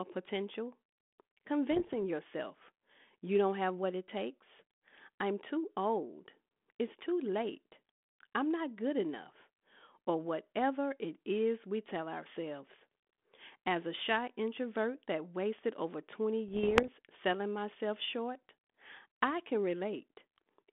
potential? Convincing yourself you don't have what it takes. I'm too old. It's too late. I'm not good enough. Or whatever it is we tell ourselves. As a shy introvert that wasted over 20 years selling myself short, I can relate.